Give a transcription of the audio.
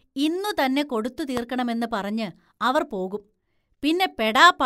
ഇന്നുതന്നെ കൊടുത്തു തീര്‍ക്കണമെന്ന് പറഞ്ഞ് അവര്‍ പോകും പിന്നെ പെടാപാട്